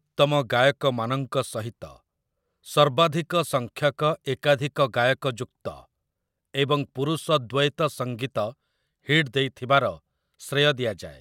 ଗାୟକମାନଙ୍କ ସହିତ ସର୍ବାଧିକ ସଂଖ୍ୟକ ଏକାଧିକ ଗାୟକ ଯୁକ୍ତ ଏବଂ ପୁରୁଷ ଦ୍ଵୈତସଙ୍ଗୀତ ହିଟ୍ ଦେଇଥିବାର ଶ୍ରେୟ ଦିଆଯାଏ ।